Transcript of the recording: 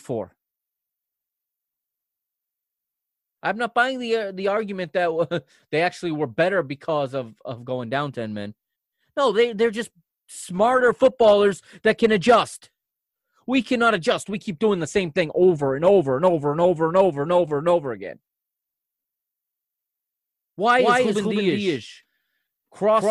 for? I'm not buying the uh, the argument that uh, they actually were better because of of going down ten men. No, they they're just smarter footballers that can adjust. We cannot adjust. We keep doing the same thing over and over and over and over and over and over and over, and over again. Why is Ruben Dias crossing